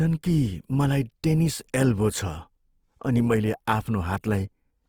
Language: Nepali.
कि मलाई टेनिस एल्बो छ अनि मैले आफ्नो हातलाई